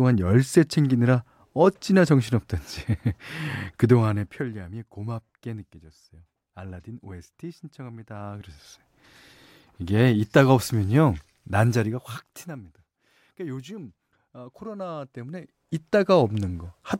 동안 열쇠 챙기느라 어찌나 정신없던지 그동안의 편리함이 고맙게 느껴졌어요. 알라딘 OST 신청합니다. 그러셨어요. 이게 있다가 없으면요. 난자리가 확 티납니다. 그러니까 요즘 아, 코로나 때문에 있다가 없는 거, 하다가